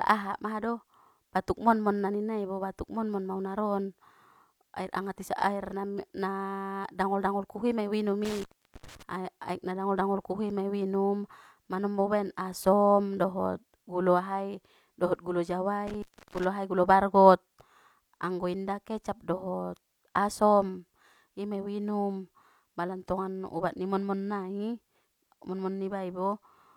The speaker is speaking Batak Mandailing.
aha mahado batuk monmon na ninna ibo batuk monmon ma naron air ange- air na-na na dangol-dangolkuh i mei uinum manombo ubaen asom dohot gulo ahai dohot gulo jawai gulo ahai gulo bargot anngo inda kecap dohot asom imei uinum mala mantongan ubat ni monmon nai monmon niba i